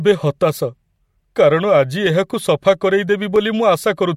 ଏବେ ହତାଶ, କାରଣ ଆଜି ଏହାକୁ ସଫା କରେଇଦେବି ବୋଲି ମୁଁ ଆଶା